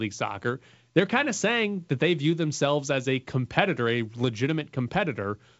League Soccer. They're kind of saying that they view themselves as a competitor, a legitimate competitor